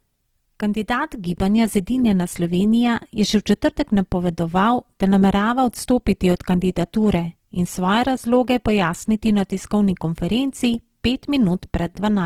Kandidat Gibanja Zedinjena Slovenija je še v četrtek napovedoval, da namerava odstopiti od kandidature in svoje razloge pojasniti na tiskovni konferenci pet minut pred